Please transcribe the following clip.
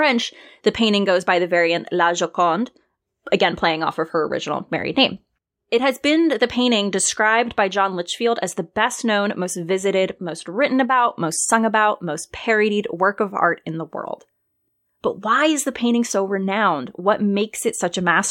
French, the painting goes by the variant La Joconde, again playing off of her original married name. It has been the painting described by John Lichfield as the best known, most visited, most written about, most sung about, most parodied work of art in the world. But why is the painting so renowned? What makes it such a